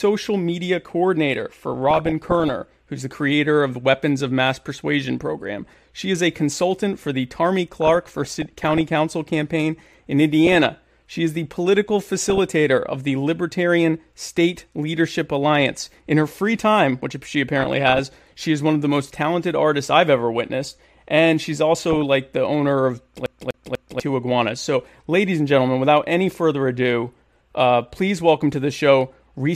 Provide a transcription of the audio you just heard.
social media coordinator for Robin Koerner, who's the creator of the Weapons of Mass Persuasion program. She is a consultant for the Tarmy Clark for County Council campaign in Indiana. She is the political facilitator of the Libertarian State Leadership Alliance. In her free time, which she apparently has, she is one of the most talented artists I've ever witnessed. And she's also like the owner of like 52 iguanas. So, ladies and gentlemen, without any further ado, uh, please welcome to the show Resa